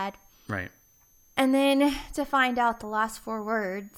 right and then to find out the last four words,